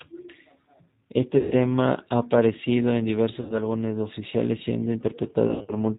Este tema ha aparecido en diversos álbumes oficiales, siendo interpretada por